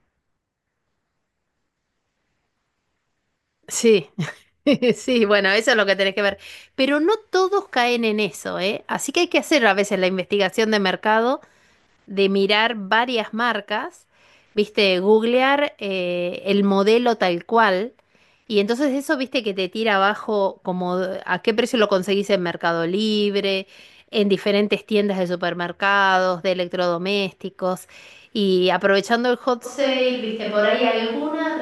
Sí, sí, bueno, eso es lo que tenés que ver. Pero no todos caen en eso, ¿eh? Así que hay que hacer a veces la investigación de mercado de mirar varias marcas, viste, de googlear eh, el modelo tal cual. Y entonces eso, viste, que te tira abajo como de- a qué precio lo conseguís en Mercado Libre, en diferentes tiendas de supermercados, de electrodomésticos. Y aprovechando el hot sale, viste, por ahí alguna